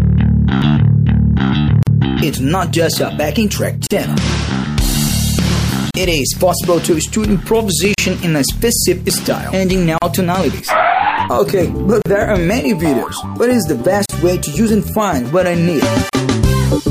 It's not just a backing track channel. It is possible to study improvisation in a specific style and in now tonalities. Okay, but there are many videos. What is the best way to use and find what I need?